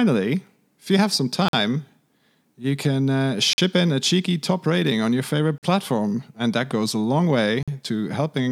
Finally, if you have some time, you can uh, ship in a cheeky top rating on your favorite platform, and that goes a long way to helping